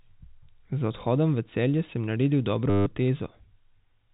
Z odhodom v Celje sem naredil dobro potezo.